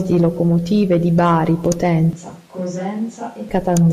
locomotive di Bari, Potenza, Cosenza e Catanzaro.